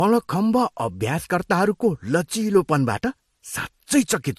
मलखम्ब अभ्यासकर्ताहरूको लचिलोपनबाट साँच्चै चकित